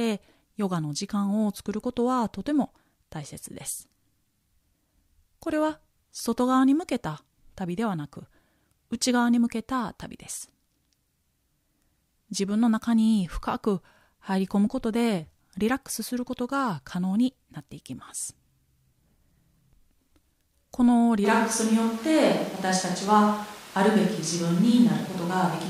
てヨガの時間を作ることはとても大切です。これは外側に向けた旅ではなく内側に向けた旅です。自分の中に深く入り込むことでリラックスすることが可能になっていきます。このリラックスによって私たちはあるべき自分になることができ